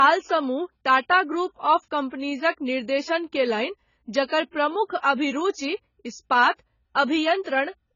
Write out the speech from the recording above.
समूह Tata group of कम्पनीजक निर्देशन कयलनि जकर प्रमुख अभिरुचि इस्पात, अभियन्त्रण,